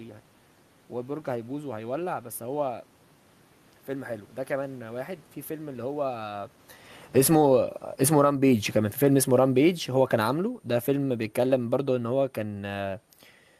وي... هو البرج هيبوظ وهيولع بس هو فيلم حلو ده كمان واحد في فيلم اللي هو اسمه اسمه رامبيج كمان في فيلم اسمه رامبيج هو كان عامله ده فيلم بيتكلم برضه ان هو كان آه،